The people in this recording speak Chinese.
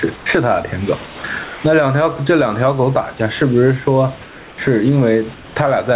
是是他的舔狗。那两条这两条狗打架，是不是说是因为他俩在